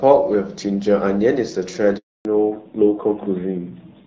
Pork with Ginger Onions IS A Traditional Local Cuisine